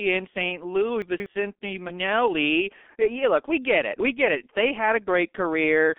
in St. Louis, Vincente Minnelli. Yeah, look, we get it. We get it. They had a great career,